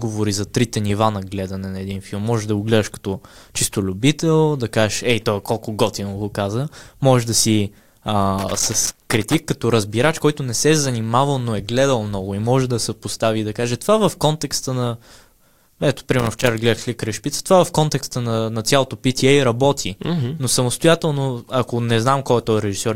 разговори за трите нива на гледане на един филм. Може да го гледаш като чисто любител, да кажеш, ей, той е колко готино го каза. Може да си а, с критик като разбирач, който не се е занимавал, но е гледал много и може да се постави и да каже това в контекста на ето, примерно, вчера гледах ли и Шпица. Това е в контекста на, на цялото PTA работи. Mm-hmm. Но самостоятелно, ако не знам кой е този режисьор,